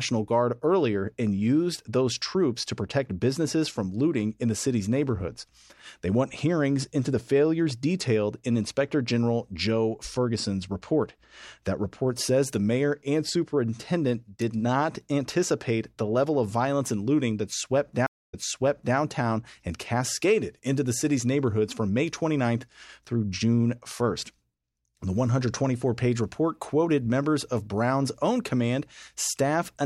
National Guard earlier and used those troops to protect businesses from looting in the city's neighborhoods. They want hearings into the failures detailed in Inspector General Joe Ferguson's report. That report says the mayor and superintendent did not anticipate the level of violence and looting that swept downtown and cascaded into the city's neighborhoods from May 29th through June 1st. The 124 page report quoted members of Brown's own command staff